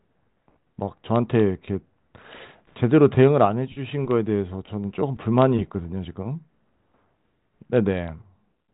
막 저한테 이렇게 제대로 대응을 안 해주신 거에 대해서 저는 조금 불만이 있거든요, 지금. 네네.